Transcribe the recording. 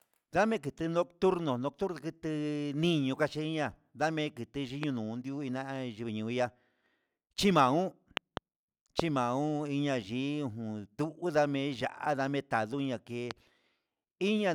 Ddame neke noturno noturno nguete niño kacheña ndame keyteyino nondio inan yiviniuya chima'a on, chimaon inña chi'o no'o tu ndame ya'á adame ayuna kii iña